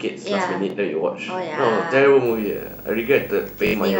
tickets last minute then we watch that was a terrible movie eh I regretted paying money